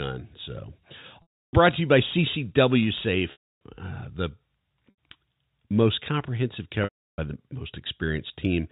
gun. So, brought to you by CCW Safe, uh, the most comprehensive coverage by the most experienced team,